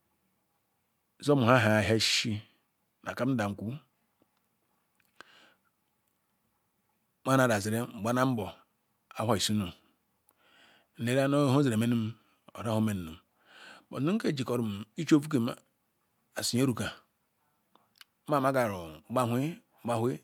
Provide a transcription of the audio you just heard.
nzor mahaha nhe ushishi mana daziri ahua isuru nleka oze menum oza nhe omenum bht nkejikorum ovu krm as nyetuka nma nmaguru kpahue